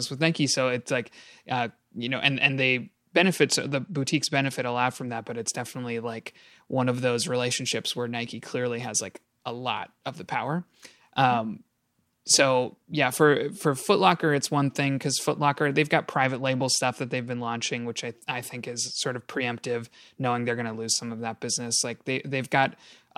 with nike so it's like uh, you know and and they benefits the boutiques benefit a lot from that but it's definitely like one of those relationships where nike clearly has like a lot of the power um, so yeah for for footlocker it's one thing because footlocker they've got private label stuff that they've been launching which i, I think is sort of preemptive knowing they're going to lose some of that business like they, they've got